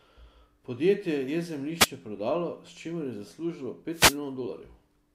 Podjetje je zemljišče prodalo, s čimer je zaslužilo pet milijonov dolarjev.